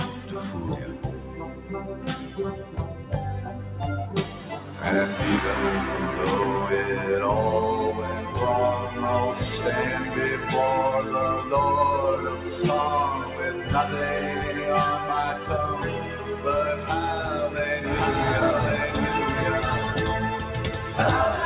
to fool you.